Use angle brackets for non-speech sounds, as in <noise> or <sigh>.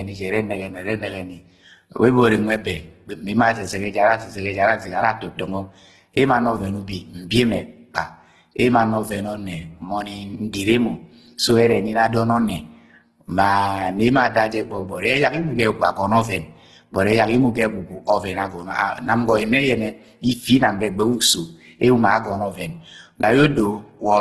ni ẹrẹ ẹnẹgẹ, bẹbori nwẹbẹ ne emo ara azẹzẹgẹ je amazẹzẹgẹ, ara azẹzege ara atọtọngọ, emo ana ọvẹn ubi nbi emo ẹkpa, emo ana ọvẹn ọnnẹ nni nbọnì ndiri ẹmo, so ẹrẹ ẹbọni ẹnyi adọn ọnnẹ ma nẹ emo ade jẹ gbọgbọri. Eyạk emo ga ẹgwugwu agọnọ oven but eyak emo ga egwugwu ọvẹn agọno <hesitation> nam ngono ni nne yẹnẹ ifinang ga ga yẹ odo wa